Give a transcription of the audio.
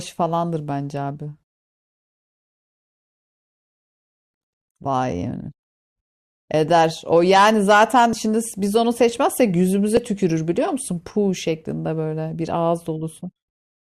başı falandır bence abi. Vay yani. Eder. O yani zaten şimdi s- biz onu seçmezsek yüzümüze tükürür biliyor musun? Puh şeklinde böyle bir ağız dolusu.